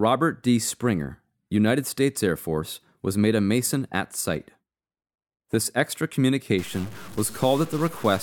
Robert D. Springer, United States Air Force, was made a Mason at sight. This extra communication was called at the request